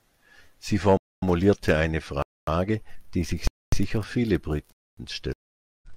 Sie formulierte eine Frage, die sich sicher viele Briten stellen.